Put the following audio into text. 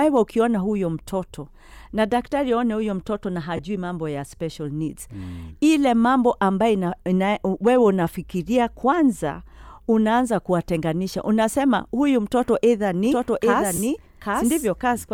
ukiona huyo mtoto na daktari aone huyo mtoto na hajui mambo ya special needs mm. Ile mambo ambayo ina, ina, wewe unafikiria kwanza unaanza kuwatenganisha, unasema huyu mtoto eidha ni CAS sindivyo ndivyo? Kasi kwa